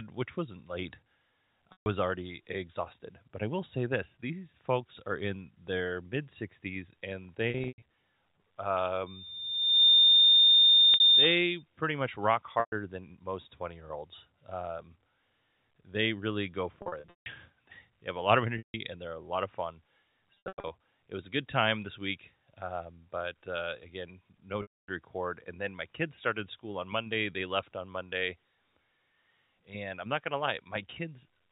which wasn't late, was already exhausted. But I will say this these folks are in their mid 60s and they um, they pretty much rock harder than most 20 year olds. Um, they really go for it. They, they have a lot of energy and they're a lot of fun. So it was a good time this week. Um, but uh, again, no to record. And then my kids started school on Monday. They left on Monday. And I'm not going to lie, my kids,